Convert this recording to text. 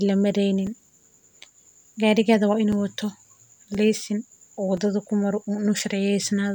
lamareynin gariga waa inu wato lisin u wada kumaro una sharciyeynaso